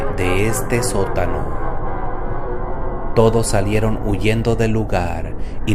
de este sótano. Todos salieron huyendo del lugar.